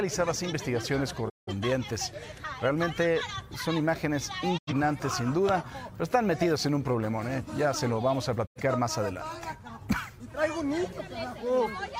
realizar las investigaciones correspondientes. Realmente son imágenes indignantes sin duda, pero están metidos en un problemón, ¿eh? ya se lo vamos a platicar más adelante.